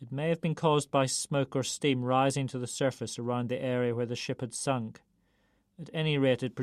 It may have been caused by smoke or steam rising to the surface around the area where the ship had sunk. At any rate, it